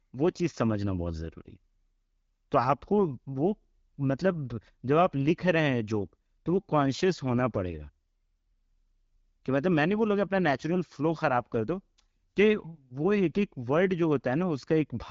वो चीज़ समझना बहुत ज़रूरी तो आपको वो मतलब जब आप लिख रहे हैं जोक तो वो कॉन्शियस होना पड़ेगा कि मतलब मैंने वो लोग अपना नेचुरल फ्लो ख़राब कर दो कि वो एक एक वर्ड जो होता है ना उसका एक